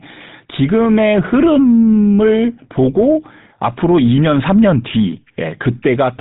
지금의 흐름을 보고 앞으로 2년, 3년 뒤, 예, 그때가